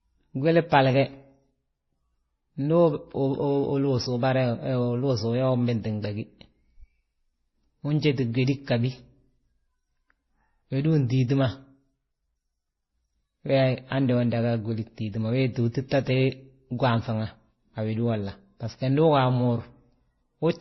Gwili bhali ge, ndu uluusu ubare, uyaa unbinti gdagí. Unjeti gwédi ghabi, wédi gtíiti ma, we hande undaga gwili gtíiti ma, weeti utitta gwaŧiŋa, a wédi wolla. Basgo ndu uwaas mo,